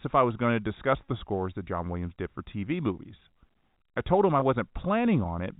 if I was going to discuss the scores that John Williams did for TV movies. I told him I wasn't planning on it